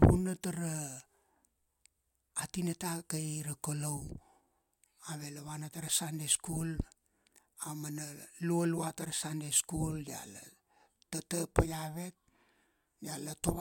vuna ta ra a tinata kai ra Kalau. Ave la vana ta ra Sunday school a mana lualua ta ra Sunday school dia la tata pa ia avet, dia la tovo